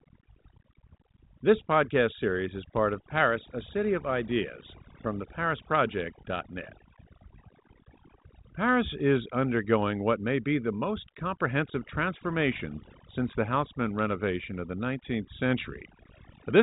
This podcast series is part of Paris, a city of ideas from the parisproject.net. Paris is undergoing what may be the most comprehensive transformation since the Haussmann renovation of the 19th century. This